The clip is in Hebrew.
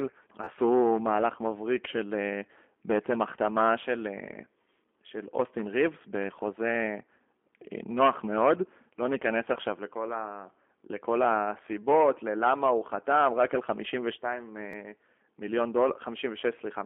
עשו מהלך מבריק של אה, בעצם החתמה של, של אוסטין ריבס בחוזה נוח מאוד. לא ניכנס עכשיו לכל, ה, לכל הסיבות, ללמה הוא חתם, רק על 52 מיליון דולר, 56 סליחה,